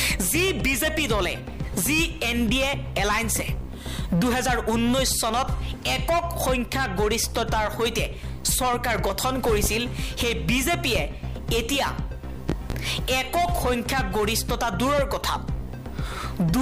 যি বিজেপি দলে যি এন ডি এ এলাইন্সে দুহেজাৰ ঊনৈছ চনত একক সংখ্যাগৰিষ্ঠতাৰ সৈতে চৰকাৰ গঠন কৰিছিল সেই বিজেপিয়ে এতিয়া একক সংখ্যাগৰিষ্ঠতা দূৰৰ কথা